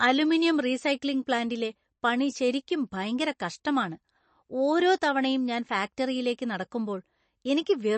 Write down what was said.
aluminium recycling പ്ലാന്‍റിലെ പണി ശരിക്കും ഭയങ്കര കഷ്ടമാണ് ,ഓരോ തവണയും ഞാൻ ഫാക്ടറിയിലേക്ക് നടക്കുമ്പോൾ എനിക്ക്